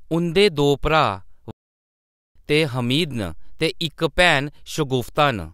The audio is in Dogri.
उंʼदे दो भ्राऽ ते हमीद न ते इक भैन शगुफ्ता न।